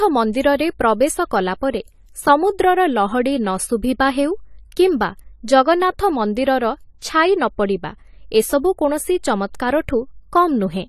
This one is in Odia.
ମନ୍ଦିରରେ ପ୍ରବେଶ କଲା ପରେ ସମୁଦ୍ରର ଲହଡ଼ି ନଶୁଭିବା ହେଉ କିମ୍ବା ଜଗନ୍ନାଥ ମନ୍ଦିରର ଛାଇ ନପଡ଼ିବା ଏସବୁ କୌଣସି ଚମତ୍କାରଠୁ କମ୍‌ ନୁହେଁ